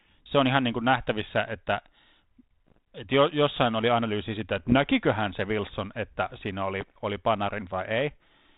Se on ihan niin kuin nähtävissä, että, että jo, jossain oli analyysi sitä, että näkiköhän se Wilson, että siinä oli, oli Panarin vai ei.